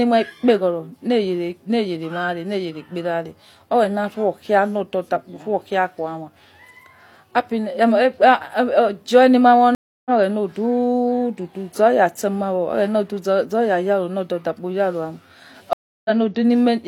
moi ikpeghoo lere maire lere gberera oghena khofia lo odada kpo khofia lododa reh happiness, enjon lima ru zoya semawo oghena ne lodada kpo lore oghenerodu ai ma,